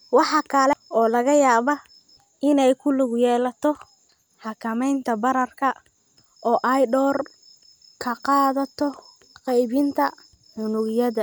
Waxa kale oo laga yaabaa inay ku lug yeelato xakamaynta bararka oo ay door ka qaadato qaybinta unugyada.